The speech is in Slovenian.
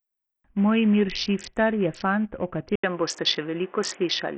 Mojmir Šiftar je fant, o katerem boste še veliko slišali.